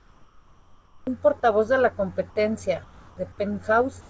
Un portavoz de la competencia", de "Penthouse",